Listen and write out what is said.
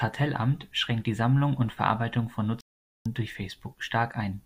Bundeskartellamt schränkt die Sammlung und Verarbeitung von Nutzerdaten durch Facebook stark ein.